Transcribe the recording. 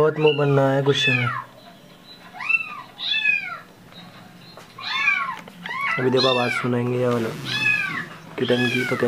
बहुत मुंह बन रहा है गुस्से में अभी देखो आवाज़ सुनेंगे और किटन की तो